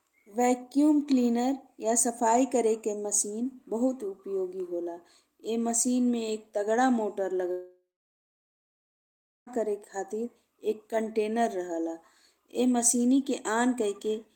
Vacuum cleaner या सफर करे के मशीन बहुत उपयोगी होला ए मशीन में एक तगड़ा मोटर लगल करे खातिर एक कन्टेनर रहेला। एह मसीनी के ऑन कइके